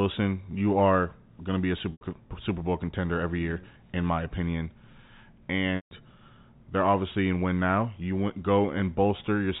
Wilson, you are going to be a super Super Bowl contender every year, in my opinion. And they're obviously in win now. You go and bolster your